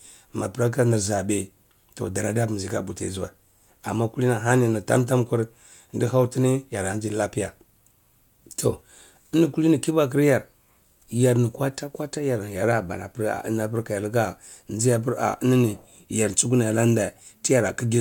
mapir kanir zabeh, toh daradi kadar putizi wa amma kulini ahani nim tam tan kur ndilhau tini yara nzi lapiya, toh eni kudini kubatur yar, yar ni kwata kwata yara bara apir kayar lika ji apir ah enini yar chuhu ana deh tira kegisu